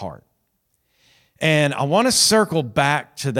heart. And I want to circle back to